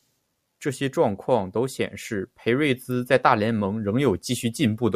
这些状况都显示裴瑞兹在大联盟仍有继续进步的